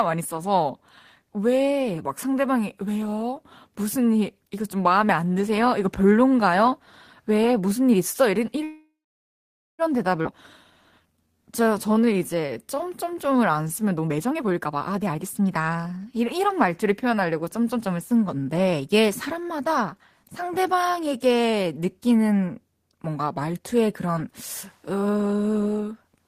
많이 써서 왜 막 상대방이 왜요? 무슨 일 이거 좀 마음에 안 드세요? 이거 별론가요? 왜 무슨 일 있어? 이런, 이런 대답을 저, 저는 이제 점점점을 안 쓰면 너무 매정해 보일까봐, 아, 네, 알겠습니다. 이런, 이런 말투를 표현하려고 점점점을 쓴 건데, 이게 사람마다 상대방에게 느끼는 뭔가 말투의 그런, 으, 어,